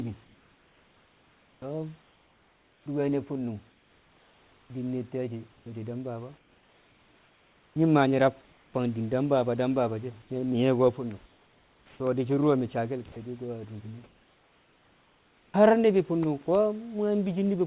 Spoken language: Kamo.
ni̱bi̱ to̱m di̱ we̱ni fṵnṵng diine̱ te̱e̱shi̱ so̱ di̱ Dam baba. Nyi̱ ma nyi̱ rab fang di̱i̱n Dan baba, Dan baba she na mi̱ye̱ ko fṵnṵng to di̱ shi̱ dṵro̱ mi̱ saakel ke̱e̱di̱ ko a durshin o̱ kar ni̱bi̱ fṵnṵng ko̱ mṵ yang bi̱